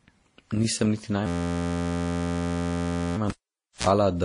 Nisem niti najmanj pričakovala,